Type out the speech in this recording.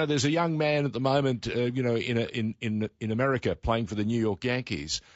there's a young man at the moment, uh, you know, in, a, in in in America playing for the New York Yankees,